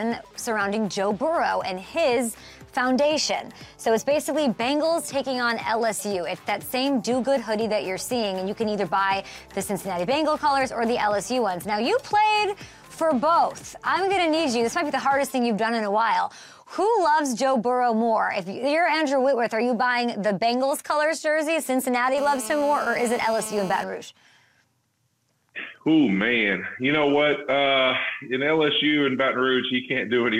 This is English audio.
surrounding Joe Burrow and his foundation. So it's basically Bengals taking on LSU. It's that same do-good hoodie that you're seeing, and you can either buy the Cincinnati Bengal colors or the LSU ones. Now, you played for both. I'm gonna need you. This might be the hardest thing you've done in a while. Who loves Joe Burrow more? If you're Andrew Whitworth, are you buying the Bengals colors jersey? Cincinnati loves him more, or is it LSU and Baton Rouge? Oh man, you know what? Uh, in LSU and Baton Rouge, he can't do any